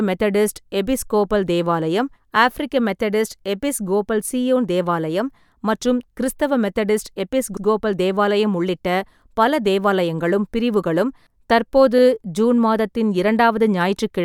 Methodist Episcopal தேவாலயம், ஆஃபிரிக்க Methodist Episcopal Zion தேவாலயம் மற்றும் கிறிஸ்தவ மெதடிஸ்ட் எபிஸ்கோபல் தேவாலயம் உள்ளிட்ட பல தேவாலயங்களும் பிரிவுகளும் தற்போது ஜூன் மாதத்தின் இரண்டாவது ஞாயிற்றுக்